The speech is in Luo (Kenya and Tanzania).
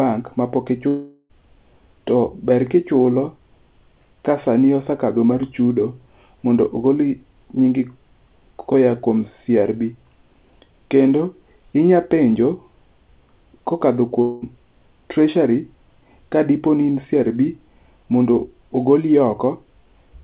bank to pok ichulo, ber kichulo ka sani osekadho mar chudo mondo ogol nyingi koa kuom CRB. Kendo inyalo penjo kokadho kuom treasury kadipo ni in CRB mondo ogoli oko